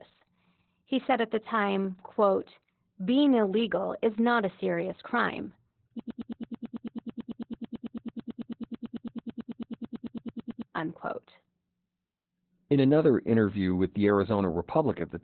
He said at the time, quote, being illegal is not a serious crime. You Unquote. In another interview with the Arizona Republic at the